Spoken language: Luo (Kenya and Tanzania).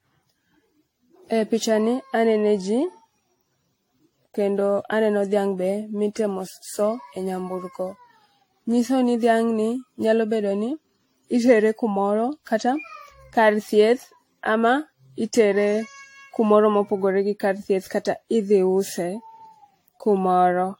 E picha ni aneno jii kendo aneno dhiang' be mitemo soo e nyamburko. Nyiso ni dhiang' ni nyalo bedo ni itere kumoro kata kar thieth ama itere kumoro mopogore gi kar thieth kata idhi use kumoro.